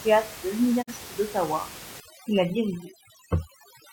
théâtre de l’Université d’Ottawa, qu’il a dirigé.